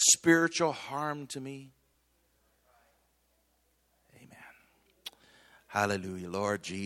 spiritual harm to me? Amen. Hallelujah. Lord